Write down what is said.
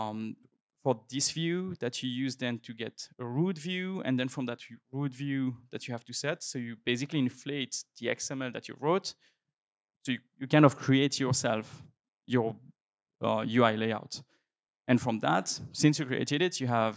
um, for this view that you use then to get a root view, and then from that root view that you have to set, so you basically inflate the XML that you wrote, so you, you kind of create yourself your uh, UI layout. And from that, since you created it, you have